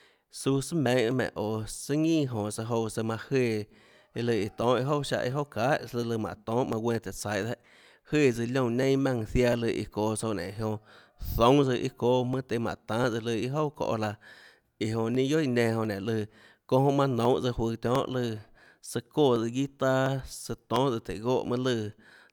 suâ sùà meinhâ oå tsùà ñinà jonå søã jouã søã manã jéã iã lùã manã tonhâ iâ jouà siáhã iâ jouà çahà søã lùã manã tonhâ tùhå tsaihå manã guenã tùhå tsaihå dehâ jeã tsøã liónã neinâ maùnã ziaã lùã iã çoå tsouã nénå iã jonã zoúnâ iâ çóâ mønâ tøhê mánå tanhâ lùãiâ jouà laã iã jonã ninâ guiohà iã nenã nénå lùã jonã manã nounhå juøå tionhâ lùã tsøã çóã tsøã guiâ taâ søã tonhâ tsøã tùhå goè mønâ lùã